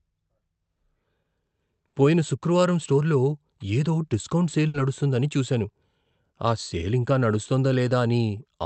పోయిన శుక్రవారం స్టోర్లో ఏదో డిస్కౌంట్ సేల్ నడుస్తోందని చూశాను. ఆ సేల్ ఇంకా నడుస్తోందా లేదా అని